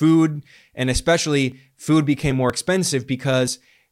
food. And especially, food became more expensive because